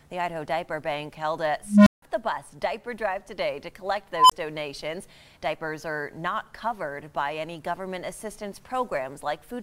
The Idaho Diaper Bank held a the Bus diaper drive today to collect those donations. Diapers are not covered by any government assistance programs like food